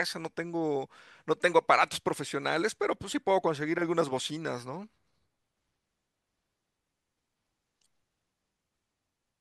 casa no tengo, no tengo aparatos profesionales, pero pues sí puedo conseguir algunas bocinas, ¿no?